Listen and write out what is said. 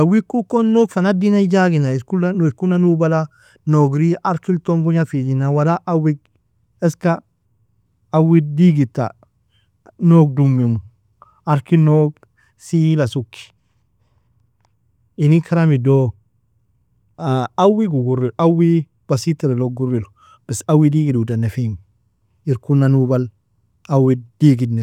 dawiku kon noug fa nadinai jagina, irkuna nubala nougri arkilton gugnafijina wala awi eska awi digita nog dumimu arkin noug siila suki, inin karamido awig uu guriru, awi basitiralug guriru, besi awi digid wadan nefeymu, irkuna nubal awi digid